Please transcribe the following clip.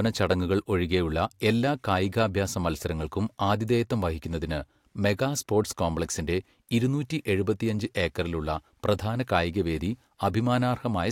ചടങ്ങുകൾ ഒഴികെയുള്ള എല്ലാ കായികാഭ്യാസ മത്സരങ്ങൾക്കും ആതിഥേയത്വം വഹിക്കുന്നതിന്, മെഗാ സ്പോർട്സ് കോംപ്ലക്സിന്റെ ഇരുന്നൂറ്റി എഴുപത്തിയഞ്ച് ഏക്കറിലുള്ള പ്രധാന കായികവേദി അഭിമാനാർഹമായ